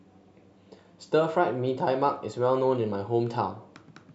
Stir Fried Mee Tai Mak is well known in my hometown